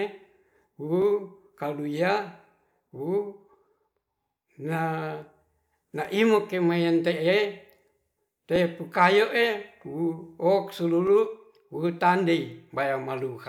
wu kalduya wu na-naimut kemayan te'e te pukayu'e wok sululu wutanding malungka,